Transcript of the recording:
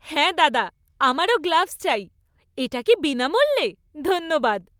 হ্যাঁ দাদা, আমারও গ্লাভস চাই। এটা কী বিনামূল্যে? ধন্যবাদ!